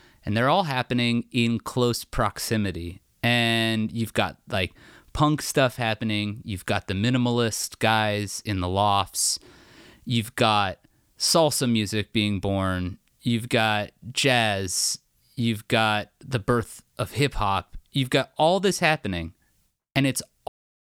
and they're all happening in close proximity. And you've got like punk stuff happening, you've got the minimalist guys in the lofts, you've got salsa music being born, you've got jazz, you've got the birth of hip hop, you've got all this happening and it's